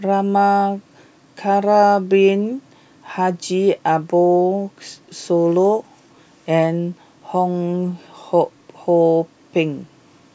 Rama Kannabiran Haji Ambo Sooloh and Fong Hoe Beng